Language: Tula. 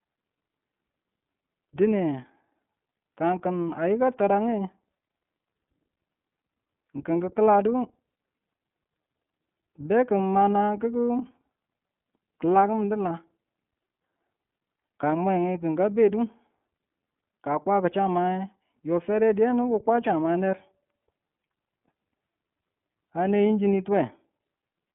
dine ka kin a yika terenge kin kiladu be ki ma nanang kiku kila kimin du la ka mwenge kin ka dwedu ka kwaki chaamang yo fere diye nibu ki kwa chaama ner ane yiinginitiwe